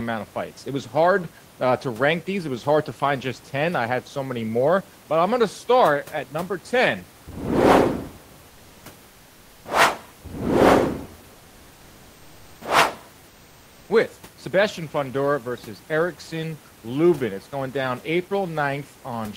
amount of fights. It was hard uh, to rank these, it was hard to find just 10. I had so many more, but I'm going to start at number 10 with Sebastian Fundora versus Erickson Lubin. It's going down April 9th on